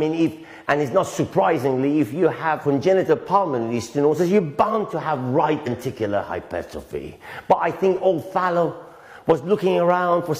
mean, if and it's not surprisingly, if you have congenital pulmonary stenosis, you're bound to have right ventricular hypertrophy. But I think old Fallot was looking around for